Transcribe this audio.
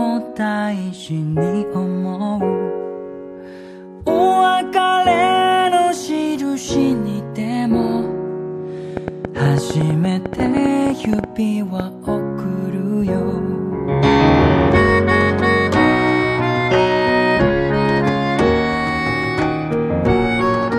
大事に思うお別れの印にでも初めて指輪送るよ